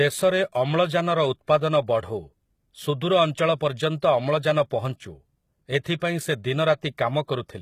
ଦେଶରେ ଅମ୍ଳଜାନର ଉତ୍ପାଦନ ବଢ଼ୁ, ସୁଦୂର ଅଞ୍ଚଳ ପର୍ଯ୍ୟନ୍ତ ଅମ୍ଳଜାନ ପହଂଚୁ, ଏଥିପାଇଁ ସେ ଦିନରାତି କାମ କରୁଥିଲେ